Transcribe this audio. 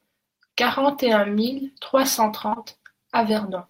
quarante et un mille trois cent trente Averdon